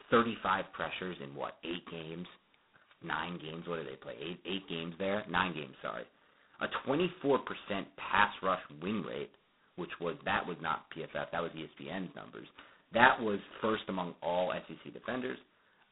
35 pressures in what, eight games? Nine games? What did they play? Eight, eight games there? Nine games, sorry. A 24% pass rush win rate, which was, that was not PFF, that was ESPN's numbers. That was first among all SEC defenders.